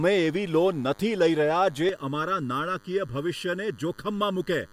અમે એવી લોન નથી લઈ રહ્યા, જે અમારા નાણાકીય ભવિષ્યને જોખમમાં મૂકે!